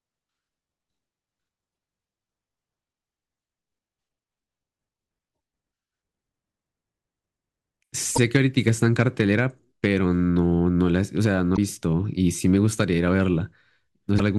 Sí sé que ahorita está en cartelera, pero no, no la, o sea, no visto y sí me gustaría ir a verla. No dar algún